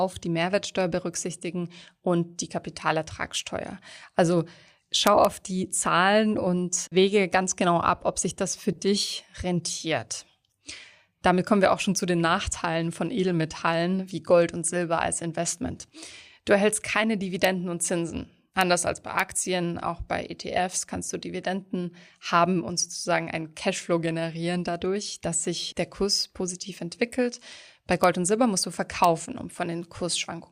die Mehrwertsteuer berücksichtigen und die Kapitalertragssteuer. Also schau auf die Zahlen und wege ganz genau ab, ob sich das für dich rentiert. Damit kommen wir auch schon zu den Nachteilen von Edelmetallen wie Gold und Silber als Investment. Du erhältst keine Dividenden und Zinsen. Anders als bei Aktien, auch bei ETFs kannst du Dividenden haben und sozusagen einen Cashflow generieren dadurch, dass sich der Kurs positiv entwickelt. Bei Gold und Silber musst du verkaufen, um von den Kursschwankungen